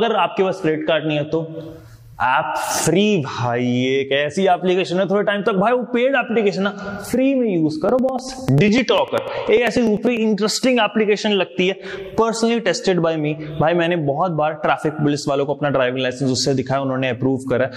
अगर आपके पास credit card नहीं है तो आप फ्री भाई एक ऐसी एप्लीकेशन है थोड़े टाइम तक भाई वो पेड एप्लीकेशन ना फ्री में यूज करो बॉस डिजिटॉकर एक ऐसी ऊपरी इंटरेस्टिंग एप्लीकेशन लगती है पर्सनली टेस्टेड बाय मी भाई मैंने बहुत बार ट्रैफिक पुलिस वालों को अपना ड्राइविंग लाइसेंस उससे दिखाया उन्होंने अप्रूव करा